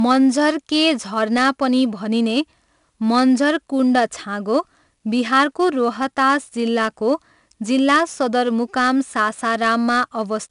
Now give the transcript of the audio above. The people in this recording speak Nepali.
मन्झर के झरना पनि भनिने मन्झर कुण्ड छाँगो बिहारको रोहतास जिल्लाको जिल्ला सदरमुकाम सासाराममा अवस्थित